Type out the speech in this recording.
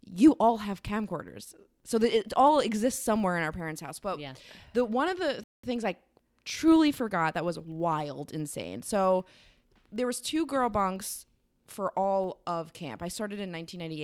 you all have camcorders. So that it all exists somewhere in our parents' house. But yeah. the one of the things I truly forgot that was wild insane. So there was two girl bunks for all of camp. I started in 1998.